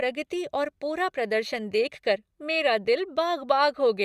प्रगति और पूरा प्रदर्शन देखकर मेरा दिल बाग बाग हो